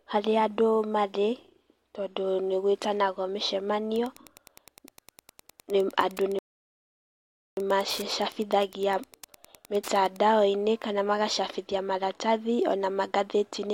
harĩa andũ marĩ, tondũ nĩ gũĩtanagwo mĩcemanio. Andũ nĩ macicabitHagia mĩtandao-inĩ kana magacabithia maratathi ona magathĩti-inĩ